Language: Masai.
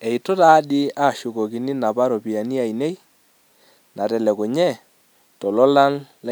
eitu taadi ashukokini napa ropiyani aainei naatelekunye to lolan